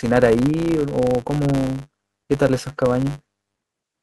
cocinar ahí, o como, ¿qué tal esas cabañas?